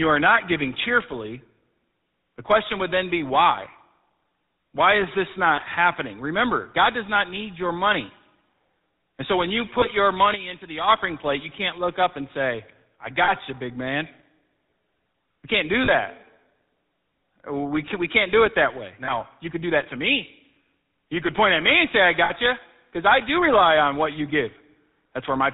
you are not giving cheerfully, the question would then be why? Why is this not happening? Remember, God does not need your money. And so when you put your money into the offering plate, you can't look up and say, I got you, big man. We can't do that. We, can, we can't do it that way. Now, you could do that to me. You could point at me and say, I got you, because I do rely on what you give. That's where my